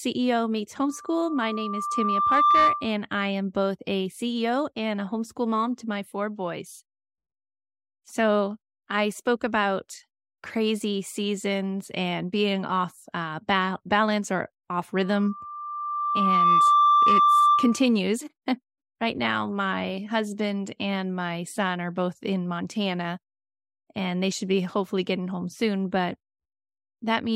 CEO Meets Homeschool. My name is Timia Parker, and I am both a CEO and a homeschool mom to my four boys. So, I spoke about crazy seasons and being off uh, ba- balance or off rhythm, and it continues. right now, my husband and my son are both in Montana, and they should be hopefully getting home soon, but that